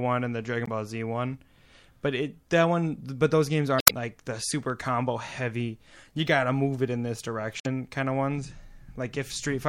one and the Dragon Ball Z one, but it that one, but those games aren't like the super combo heavy. You gotta move it in this direction kind of ones. Like if Street